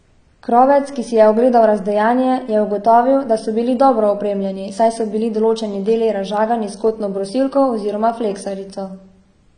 Krovec, ki si je ogledal razdejanje, je ugotovil, da so bili dobro opremljeni, saj so bili določeni deli razžagani s kotno brusilko oziroma fleksarico.